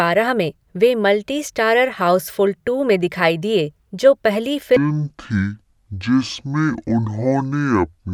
बारह में, वे मल्टी स्टारर हाउसफ़ुल टू में दिखाई दिए, जो पहली फिल्म थी जिसमें उन्होंने अपने